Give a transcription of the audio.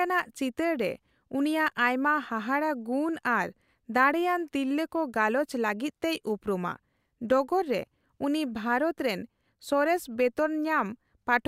ᱪᱤᱛᱟᱹᱨ ᱨᱮ ᱩᱱᱤᱭᱟᱜ ᱟᱭᱢᱟ ᱦᱟᱦᱟᱲᱟ ᱜᱩᱱ ᱟᱨ ᱫᱟᱲᱮᱹᱭᱟᱱ ᱛᱤᱨᱞᱟᱹᱠᱚ ᱜᱟᱞᱚᱪ ᱞᱟᱹᱜᱤᱫᱛᱮᱭ ᱩᱯᱨᱩᱢᱟ, ᱰᱚᱜᱚᱨ ᱨᱮ ᱩᱱᱤ ᱵᱷᱟᱨᱚᱛ ᱨᱮᱱ ᱥᱚᱨᱮᱥ ᱵᱮᱛᱚᱱᱧᱟᱢ